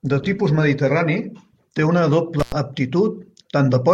De tipus mediterrani, té una doble aptitud tant de